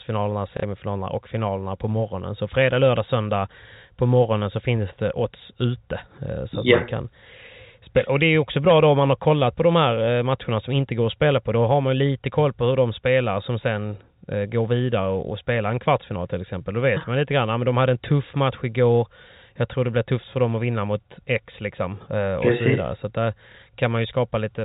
kvartsfinalerna, semifinalerna och finalerna på morgonen. Så fredag, lördag, söndag på morgonen så finns det odds ute. Eh, så att yeah. man kan spela. Och det är ju också bra då om man har kollat på de här eh, matcherna som inte går att spela på. Då har man lite koll på hur de spelar som sen Eh, går vidare och spelar en kvartsfinal till exempel. Då vet ja. man lite grann, men de hade en tuff match igår. Jag tror det blir tufft för dem att vinna mot X liksom. Eh, och så vidare. Så där kan man ju skapa lite,